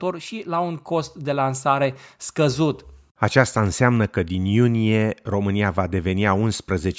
și la un cost de lansare scăzut. Aceasta înseamnă că din iunie România va deveni a 11-a